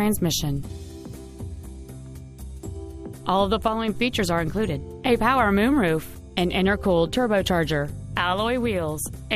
transmission. All of the following features are included. A power moonroof, an intercooled turbocharger, alloy wheels,